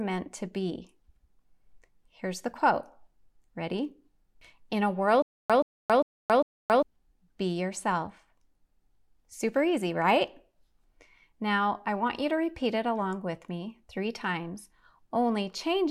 meant to be. Here's the quote. Ready? In a world be yourself. Super easy, right? Now, I want you to repeat it along with me three times only changing